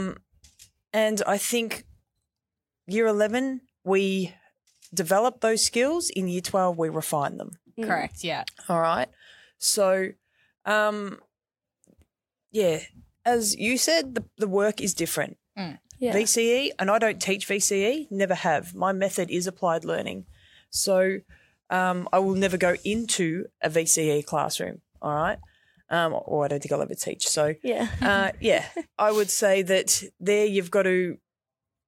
and I think year 11, we develop those skills. In year 12, we refine them. Mm. Correct. Yeah. All right. So, um, yeah, as you said, the, the work is different. Mm. Yeah. VCE, and I don't teach VCE, never have. My method is applied learning. So, um, I will never go into a VCE classroom. All right. Um, or I don't think I'll ever teach. So, yeah. uh, yeah, I would say that there you've got to